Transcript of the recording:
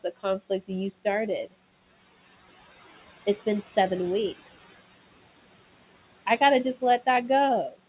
a conflict you started. It's been seven weeks. I got to just let that go.